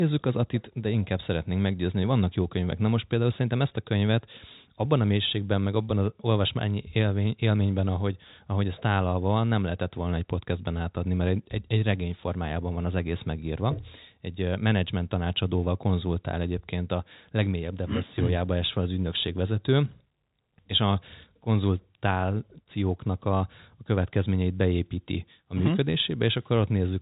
ekézzük az atit, de inkább szeretnénk meggyőzni, hogy vannak jó könyvek. Na most például szerintem ezt a könyvet abban a mélységben, meg abban az olvasmányi élmény, élményben, ahogy, ahogy ezt tálalva van, nem lehetett volna egy podcastben átadni, mert egy, egy, egy regény formájában van az egész megírva. Egy menedzsment tanácsadóval konzultál egyébként a legmélyebb depressziójába esve az ügynökség vezető, és a konzultációknak a, következményeit beépíti a mhm. működésébe, és akkor ott nézzük